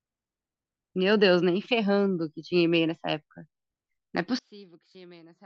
Meu Deus, nem ferrando que tinha e-mail nessa época. Não é possível que tinha e-mail nessa